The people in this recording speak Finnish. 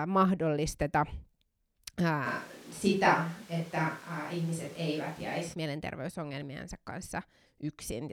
mahdollisteta ää, sitä, että ää, ihmiset eivät jäisi mielenterveysongelmiensa kanssa yksin